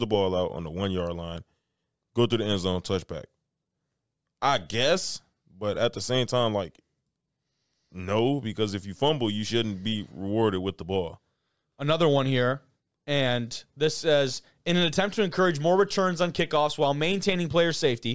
the ball out on the one yard line, go through the end zone, touchback. I guess, but at the same time, like, no, because if you fumble, you shouldn't be rewarded with the ball. Another one here. And this says, in an attempt to encourage more returns on kickoffs while maintaining player safety,